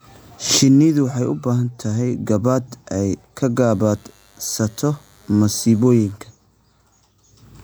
Shinnidu waxay u baahan tahay gabaad ay ka gabaadsato masiibooyinka.